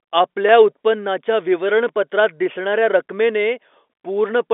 आपल्या उत्पन्नाच्या विवरणपत्रात दिसणाऱ्या रकमेने पूर्णपणे